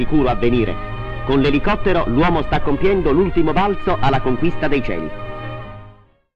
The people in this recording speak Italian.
sicuro avvenire. Con l'elicottero l'uomo sta compiendo l'ultimo balzo alla conquista dei cieli.